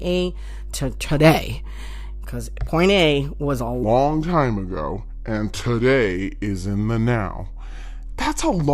A to today, because point A was a long time ago and today is in the now, that's a